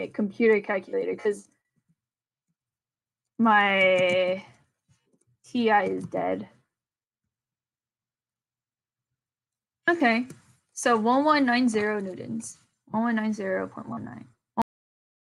computer calculator because my Ti is dead. Okay, so 1190 newtons, 1190.19, 1190.2.